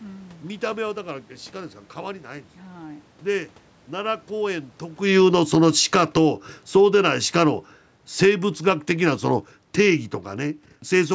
見た目はだから鹿ですから変わりないんです。はい、で奈良公園特有のその鹿とそうでない鹿の生物学的なその定義とかね生息